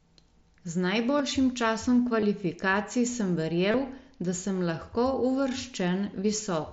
Z najboljšim časom kvalifikacij sem verjel, da sem lahko uvrščen visoko.